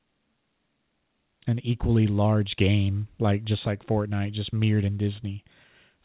an equally large game, like just like Fortnite, just mirrored in Disney.